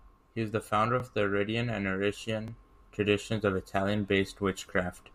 He is the founder of the Aridian and Arician traditions of Italian-based witchcraft.